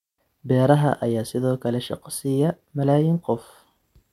Beeraha ayaa sidoo kale shaqo siiya malaayiin qof.